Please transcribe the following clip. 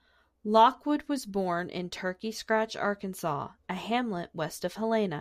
Lockwood was born in Turkey Scratch, Arkansas, a hamlet west of Helena.